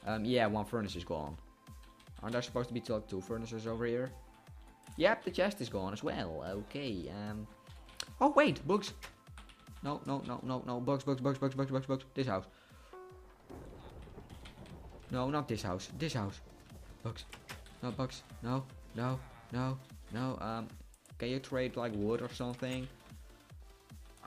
Um, yeah, one furnace is gone. Aren't there supposed to be like two furnaces over here? Yep, the chest is gone as well. Okay, um... Oh, wait, books. No, no, no, no, no. Books, books, books, books, books, books, books. This house. No, not this house. This house. Books. No, books. No, no, no, no. Um, can you trade, like, wood or something?